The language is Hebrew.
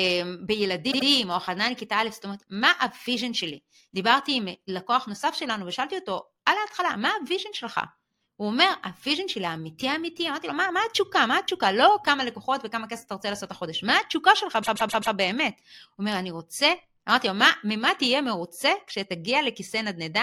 בילדים או הכנה לכיתה א', זאת אומרת, מה הוויז'ן שלי? דיברתי עם לקוח נוסף שלנו ושאלתי אותו, על ההתחלה, מה הוויז'ן שלך? הוא אומר, הוויז'ן שלי האמיתי האמיתי, אמרתי לו, מה, מה התשוקה, מה התשוקה? לא כמה לקוחות וכמה כסף אתה רוצה לעשות החודש, מה התשוקה שלך באמת? הוא אומר, אני רוצה, אמרתי לו, מה, ממה תהיה מרוצה כשתגיע לכיסא נדנדה